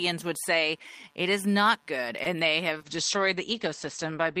would say it is not good, and they have destroyed the ecosystem by